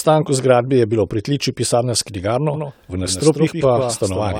nastanku zgradbe je bila v pritličju pisarna s knjigarno, v nadstropjih pa stanovanja.